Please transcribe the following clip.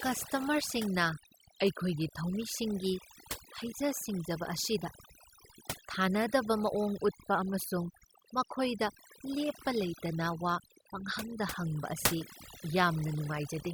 ꯀꯁꯇꯃꯔꯁꯤꯡꯅ ꯑꯩꯈꯣꯏꯒꯤ ꯊꯧꯃꯤꯁꯤꯡꯒꯤ ꯍꯩꯖ ꯁꯤꯡꯖꯕ ꯑꯁꯤꯗ ꯊꯥꯅꯗꯕ ꯃꯑꯣꯡ ꯎꯠꯄ ꯑꯃꯁꯨꯡ ꯃꯈꯣꯏꯗ ꯂꯦꯞꯄ ꯂꯩꯇꯅ ꯋꯥ ꯄꯪꯍꯪꯗ ꯍꯪꯕ ꯑꯁꯤ ꯌꯥꯝꯅ ꯅꯨꯡꯉꯥꯏꯖꯗꯦ